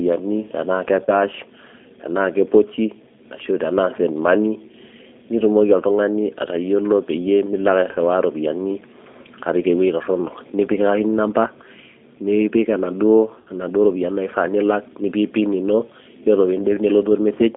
iropiyiani tenaa ke cash tenaa ke pochi ashu tenaa send money nitumoki oltung'ani atayiolo peyie milo ake airriwaa iropiyiani apik ewueji torronok nikipikakini inamba nipik enaduo naduo ropiyiani naifaa nilak nipik pin ino yiolo piindip nelotu or message